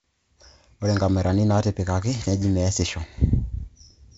Ore inkamerani naatipikaki neji meesisho